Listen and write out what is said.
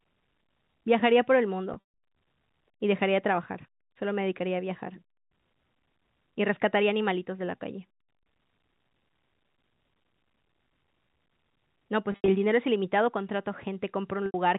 Viajaría por el mundo y dejaría de trabajar, solo me dedicaría a viajar y rescataría animalitos de la calle. No, pues si el dinero es ilimitado, contrato gente, compro un lugar,